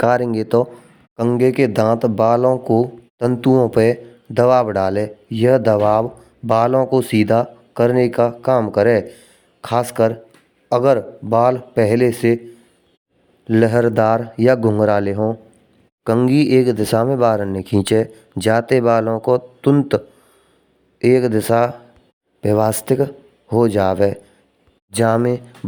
निकालेंगे। तो कांगे के दांत बालों को तंतुओं पर दबाव डाले। या दबाव बालों को सीधा करने का काम करें। खासकर अगर बाल पहले से लहरदार या घुंघराले हों। कांगे एक दिशा में बालन न खींचे। जा ते बालों का तंत एक दिशा में व्यवस्थित हो जावे। जामे